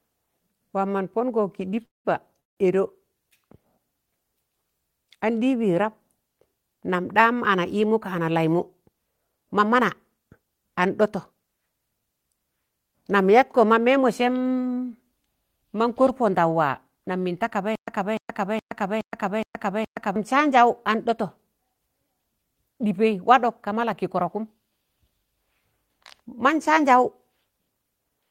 wam man pọngọ kị ɗịpa, ẹdọ, an ɗịbị rap nam ɗaam ịna ịmụ, kana ana lai mụ ma mana anɗọtọ, nam yatkọ ma mẹmọ sẹm man kọr pọn dọụ wa nam min ta kabai sa'anjaụ an ɗọto,̣ ɗịpẹi wadọk ka ma lakịkọrọkụm, maan sa'anjaụ